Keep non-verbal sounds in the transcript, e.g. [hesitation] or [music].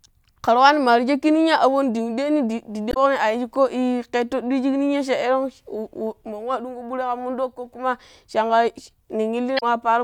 ƙira wanii maa rii sha̱kki ninya̱ abooni ndan ɗeeni de de ɗeeni foƙni a yijjo ko i ƙeeto̱ toɗɗi shik ninya̱m cha elegƙui mun wa [hesitation] ɗungƙo ɓure ƙan munɗoƙ ko kuma chai [hesitation] nen illina wa paalo̱